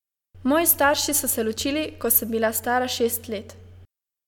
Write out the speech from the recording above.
Moji straši so se ločili, ko sem bila stara šest let.